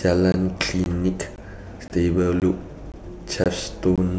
Jalan Klinik Stable Loop Chepstow